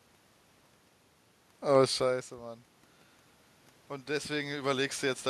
Oh, scheiße, Mann. Und deswegen überlegst du jetzt